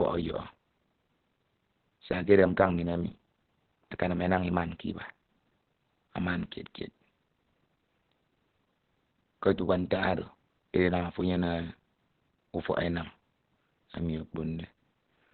ufọk ọyohọ siak ke edem nkañ nnyin emi akenam enan imanke iba, aman kied kied ko otu ke, ntak oro anam ofo enyene ufọk enañ emi okponde,